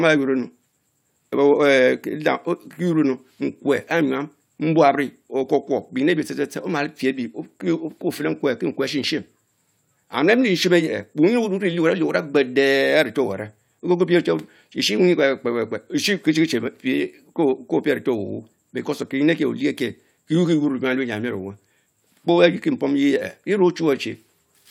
yuorr enm, nkwerr any eynor enun, mbugree okwokno benyimepie kpo beema Hwon ke nawe ashishin, and amile Shimshim enke olie warang ghedee enh avefor wileável, eshyeh kpekpe-кре estine kiest Chikie chie pie aretor Owuwun kecause of Kienyin ekino dich akich, Kieynor ku iymon enyan lebeyam mior owah kpo ayi-ki pom yiyer, fie me Ochmwe chi